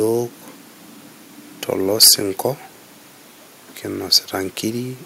iyiook tolosinko kinosita nkiri